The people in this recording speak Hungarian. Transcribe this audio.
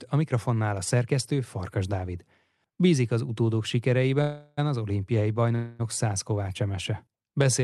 a mikrofonnál a szerkesztő Farkas Dávid. Bízik az utódok sikereiben az olimpiai bajnok Száz Kovács Emese. Beszélt